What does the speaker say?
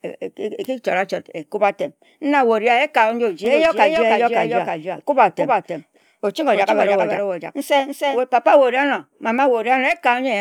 Eki chot achot nna okahji ehyehe? Okanhji ehronghe? Ekub atem. Oching ojak ehbat ojak. Nse, papa ori anoh? Mama ori anoh? Eka chang